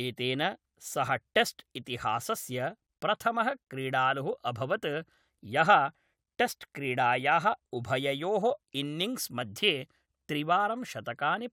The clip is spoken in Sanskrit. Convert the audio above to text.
एतेन सः टेस्ट् इतिहासस्य प्रथमः क्रीडालुः अभवत् यः टेस्ट् क्रीडायाः उभययोः इन्निङ्ग्स् मध्ये त्रिवारं शतकानि